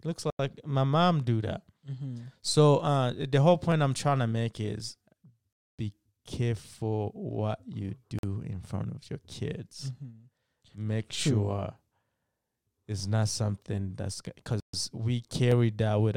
looks like my mom do that. Mm-hmm. So uh, the whole point I'm trying to make is be careful what you do in front of your kids. Mm-hmm. Make True. sure is not something that's because we carried that with